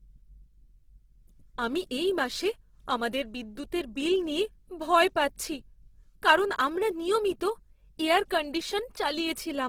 আমি এই মাসে আমাদের বিদ্যুতের বিল নিয়ে ভয় পাচ্ছি, কারণ আমরা নিয়মিত এয়ার কণ্ডিশন চালিয়েছিলাম।